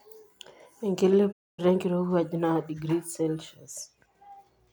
Enkilepunoto enkirowuaj naa °C